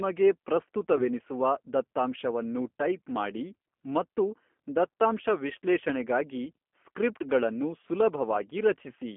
ನಿಮಗೆ ಪ್ರಸ್ತುತವೆನಿಸುವ ದತ್ತಾಂಶವನ್ನು ಟೈಪ್ ಮಾಡಿ ಮತ್ತು ದತ್ತಾಂಶ ವಿಶ್ಲೇಷಣೆಗಾಗಿ ಸ್ಕ್ರಿಪ್ಟ್ಗಳನ್ನು ಸುಲಭವಾಗಿ ರಚಿಸಿ.